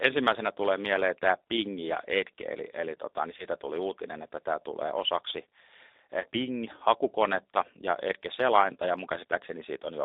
ensimmäisenä tulee mieleen tämä Bing ja Edge, eli, eli tota, niin siitä tuli uutinen, että tämä tulee osaksi Bing-hakukonetta eh, ja Edge selainta, ja mun käsittääkseni siitä on jo